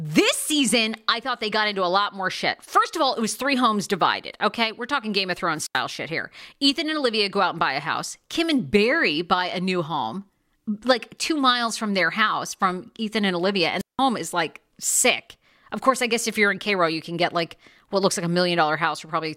This season, I thought they got into a lot more shit. First of all, it was three homes divided. Okay, we're talking Game of Thrones style shit here. Ethan and Olivia go out and buy a house. Kim and Barry buy a new home, like two miles from their house, from Ethan and Olivia, and home is like sick. Of course, I guess if you're in Cairo, you can get like what looks like a million dollar house for probably